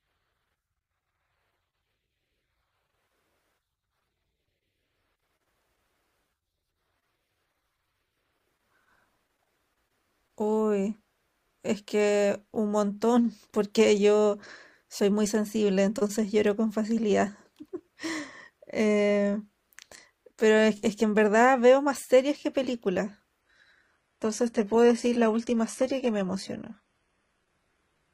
Uy, es que un montón, porque yo soy muy sensible, entonces lloro con facilidad. Eh, pero es, es que en verdad veo más series que películas. Entonces te puedo decir la última serie que me emocionó.